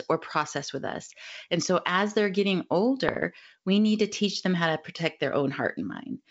or process with us. And so, as they're getting older, we need to teach them how to protect their own heart and mind.